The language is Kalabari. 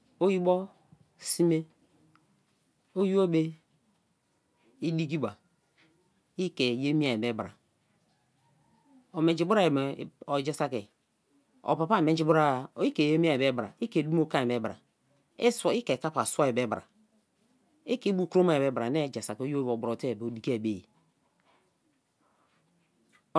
oyibo sme. oyio be idiki ba ike ye mie be bra o menji bra me ja saki. opa pa menji bro-a. oi ke ye mie be bra. ike dumo kon be bra. ike kappa sua be bra. ike ibu kroma be bia. oyio be o bro tei o diki be ye. o